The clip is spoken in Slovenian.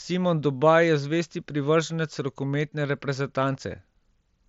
Simon Dobaj je zvesti privrženec rokometne reprezentance.